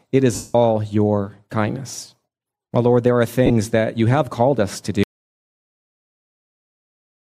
It is all your kindness. My Lord, there are things that you have called us to do.